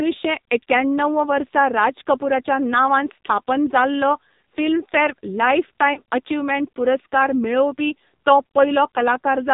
एकुणशे एक्क्याण्णव वर्सा राजकपूराच्या नांवांन स्थापन जाल्लो फिल्मफेअर लायफटायम अचिव्हमेंट पुरस्कार मेळोवपी तो पयलो कलाकार